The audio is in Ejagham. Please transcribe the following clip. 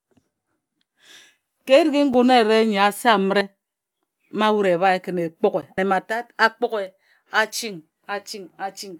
ka erik i ngun eyere nya ase amǝre mma wut e bhae kǝn e kpughe mma tat a kpughe a ching a ching a ching